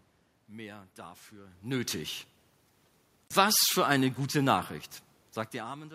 mehr dafür nötig. Was für eine gute Nachricht. Sagt ihr Amen